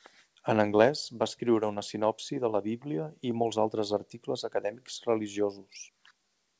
En anglès va escriure una sinopsi de la Bíblia i molts altres articles acadèmics religiosos.